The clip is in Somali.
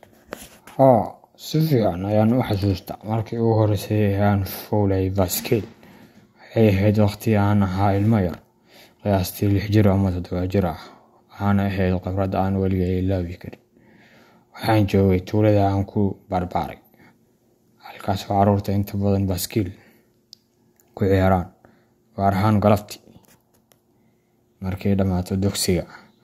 Haa, si fiican ayaan u xasuustaa markii ugu horreysay ee aan fuulay baaskiil. Waxay ahayd waqti aan ahaa ilmo yar, qiyaastii lix jir ama toddobo jir ah, waxaana ahayd khibrad aan weligay illoobi karin. Waxaan joogay tuulada aan ku barbaaray, halkaasoo carruurtu inta badan baaskiil ku ciyaaraan, gaar ahaan galabtii markay dhamaato dugsiga.